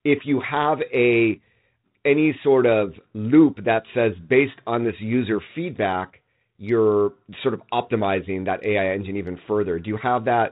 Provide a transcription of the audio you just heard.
if you have a any sort of loop that says based on this user feedback, you're sort of optimizing that AI engine even further. Do you have that,